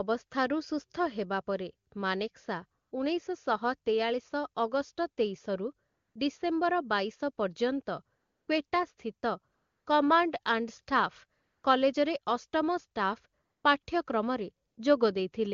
ଅବସ୍ଥାରୁ ସୁସ୍ଥ ହେବା ପରେ, ମାନେକ୍‌ଶା ଉଣେଇଶଶହ ତେୟାଳିଶ ଅଗଷ୍ଟ ତେଇଶରୁ ଡିସେମ୍ବର ବାଇଶ ପର୍ଯ୍ୟନ୍ତ କ୍ୱେଟା ସ୍ଥିତ 'କମାଣ୍ଡ ଆଣ୍ଡ ଷ୍ଟାଫ୍‌' କଲେଜରେ ଅଷ୍ଟମ ଷ୍ଟାଫ୍‌ ପାଠ୍ୟକ୍ରମରେ ଯୋଗଦେଇଥିଲେ ।